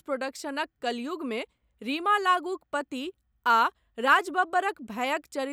प्रोडक्शनक कलयुगमे रीमा लागूक पति आ राज बब्बरक भायक